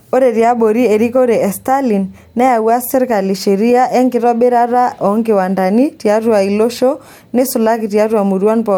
Ore tiabori erikore e Stalin neyawua serkali sheria enkitobirata oonkiwandani tiatu iloosho neisulaki tiatu muruan